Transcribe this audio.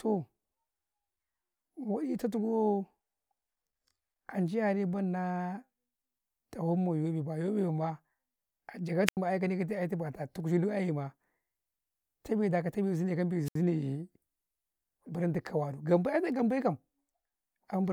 toh ma waɗi dita gaw ancai raye man naa, tafamma yobe ba yobe, benfaa, aja gatun aye, bata tuk culu aye ma tame da ka tame sune, ka besu ne yee zaban tukuu ka wannu, gam bai